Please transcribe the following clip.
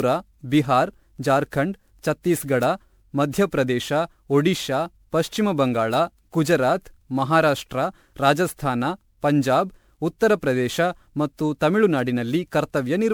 Bihar, Jharkhand, Chhattisgarh, Madhya Pradesh, Odisha, ಪಶ್ಚಿಮಬಂಗಾಳ, ಗುಜರಾತ್, ಮಹಾರಾಷ್ಟ್ರ, ರಾಜಸ್ಥಾನ, ಪಂಜಾಬ್, ಉತ್ತರ ಪ್ರದೇಶ ಮತ್ತು ತಮಿಳುನಾಡಿನಲ್ಲಿ ಕರ್ತವ್ಯ